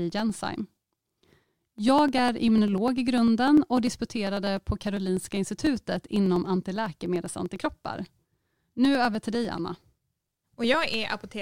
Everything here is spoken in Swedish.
Genzyme. Jag är immunolog i grunden och disputerade på Karolinska institutet inom antiläkemedelsantikroppar. Nu över till dig Anna. Och jag är